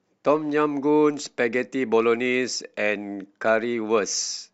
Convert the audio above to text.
Tom Yam Goong Spaghetti Bolognese and Currywurst